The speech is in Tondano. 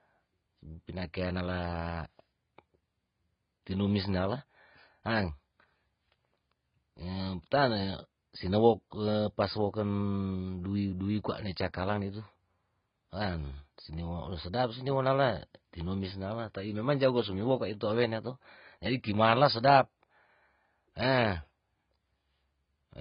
pianakeanala tinumis nala haang ta ne sinowok paswoken dui dui kuane cakalang dia itu an sinowo odoh sedap sinowo nalae tinumis nala tai' memang jago sumiwo kwa itu awe nato jadi kimala sedap ahh